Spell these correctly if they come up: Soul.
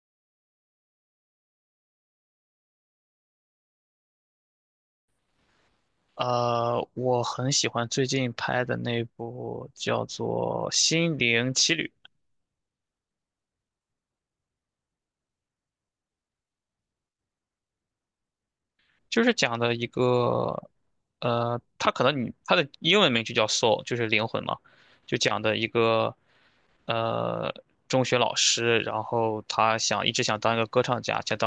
呃，我很喜欢最近拍的那部叫做《心灵奇旅》，就是讲的一个，呃，它可能你它的英文名就叫 Soul，就是灵魂嘛，就讲的一个呃中学老师，然后他想一直想当一个歌唱家，想当